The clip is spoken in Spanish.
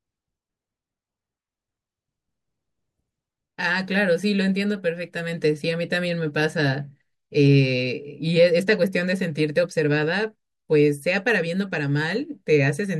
Ah, claro, sí, lo entiendo perfectamente. Sí, a mí también me pasa. eh, y e- esta cuestión de sentirte observada, pues sea para bien o para mal, te hace